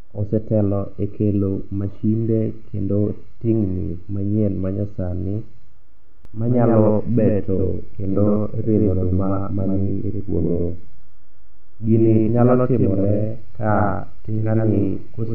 osetelo e kelo mashinde kendo tingni manyien manyasani manyalo beto kendo ridho oduma mani e puodho. Gini nyalo timore ka tingani